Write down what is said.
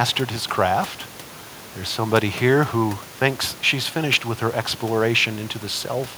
mastered his craft there's somebody here who thinks she's finished with her exploration into the self